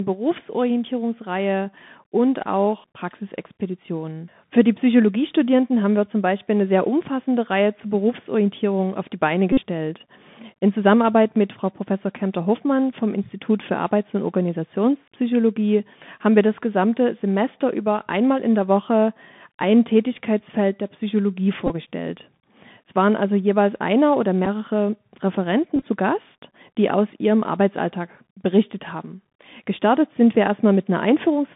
Berufsorientierungsreihe und auch Praxisexpeditionen. Für die Psychologiestudierenden haben wir zum Beispiel eine sehr umfassende Reihe zur Berufsorientierung auf die Beine gestellt. In Zusammenarbeit mit Frau Professor Kempter-Hoffmann vom Institut für Arbeits- und Organisationspsychologie haben wir das gesamte Semester über einmal in der Woche ein Tätigkeitsfeld der Psychologie vorgestellt. Es waren also jeweils einer oder mehrere Referenten zu Gast, die aus ihrem Arbeitsalltag berichtet haben. Gestartet sind wir erstmal mit einer